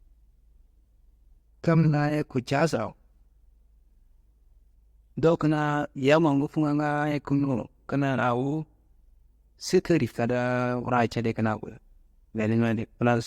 kam layi kutca sirawu, dowo kina yamma ngufunga gaaye konumma kina awu sukarri kadaa ngura cede kina ku, lenimia adi fulan